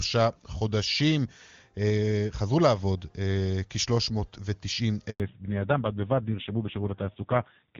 חודשים. אה, חזרו לעבוד אה, כ-390 אלף בני אדם. בד בבד נרשמו בשירות התעסוקה